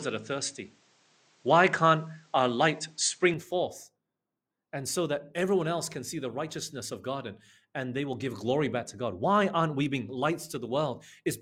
that are thirsty? Why can't our light spring forth? And so that everyone else can see the righteousness of God and, and they will give glory back to God. Why aren't we being lights to the world? It's